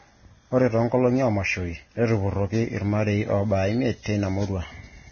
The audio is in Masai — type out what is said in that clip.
Ore toonkolong'I oomashoi netupurroki irmarei oobaya imiet tina murua